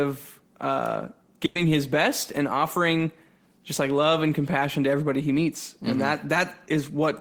of uh, giving his best and offering just like love and compassion to everybody he meets, mm-hmm. and that that is what